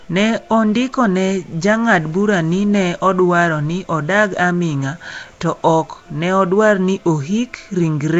Ne ondiko ne jang'ad bura ni ne odwaro ni "odag aming'a" to ok neodwar ni ohik rigre